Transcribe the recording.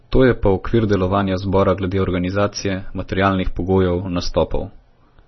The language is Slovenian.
To je pa okvir delovanja zbora glede organizacije, materialnih pogojev, nastopov.